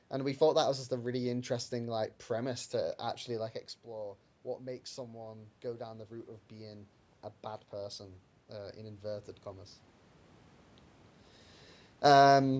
and we thought that was just a really interesting like premise to actually like explore what makes someone go down the route of being a bad person uh, in inverted commas um